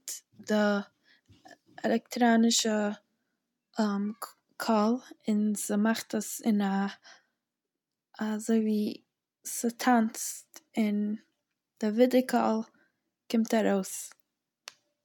די עלעקטעראנישע קו- קול און ס'מאכט עס אין א אזוי ווי ס'טאנצט און די ווידערקול קומט ארויס.